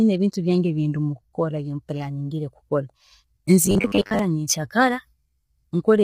nyine ebintu bingi ebinkwenda kukora, nzinduke kara nyenkya kara, nkore